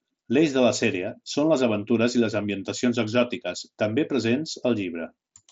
L'eix de la sèrie són les aventures i les ambientacions exòtiques, també presents al llibre.